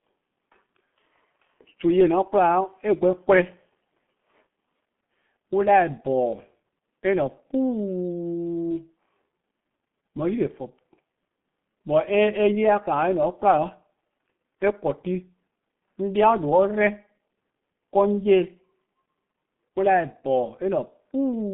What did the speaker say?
Nimi :eh :ne-a 'de 'kwla eh gweh kweh, an 'da-dih-eh :bhoror:. En :ne 'puuuuu' :ka 'yli-eh :for 'i, but eh 'ye-a :kma-a 'weh eh :ne 'de 'kwla. Eh :korn ti. de 'an 'de-di :due' 'dba-eh 'de :wor 'on 'ye-dih :eh, an 'da-dih-eh :bhoror: eh :ne 'puuuuu',